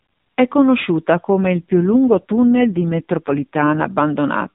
È conosciuta come il più lungo tunnel di metropolitana abbandonato